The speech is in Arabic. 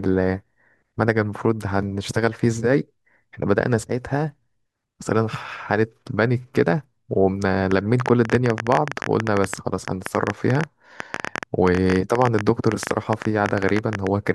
المنهج المفروض هنشتغل فيه ازاي احنا بدأنا ساعتها مثلا حالة بانيك كده وقمنا لمين كل الدنيا في بعض وقلنا بس خلاص هنتصرف فيها وطبعا الدكتور الصراحة في عادة غريبة ان هو